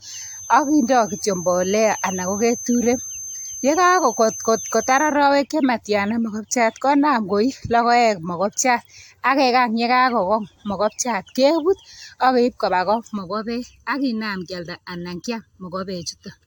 akindo kityok mbolea Alan ko keturek. Ye kakotar arawek chematiana mokopchat konaam koi logoek, mokopchat. Ak kekany ye kakokong mokopchat kebut ak keib koba goo mokobek ak kinaam kialda anan kiam mokopek chuton.